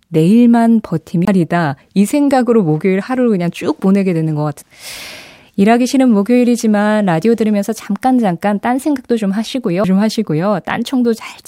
내일만 버티면 주말이다. 이 생각으로 목요일 하루를 그냥 쭉 보내게 되는 것 일하기 싫은 목요일이지만 라디오 들으면서 잠깐 잠깐 딴 생각도 좀 하시고요. 좀 하시고요. 딴 청도 살짝